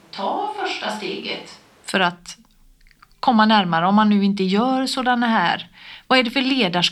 ta första steget för att komma närmare om man nu inte gör sådana här? Vad är det för ledarskap